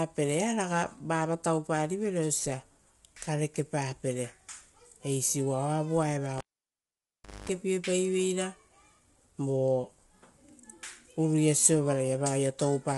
earga va vatauparivere osia karepapere eisi uva oavua eva karekepiepaiveira vo uruia siovaraia vao oaia toupari.